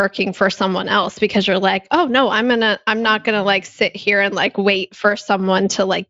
working for someone else because you're like oh no i'm gonna i'm not gonna like sit here and like wait for someone to like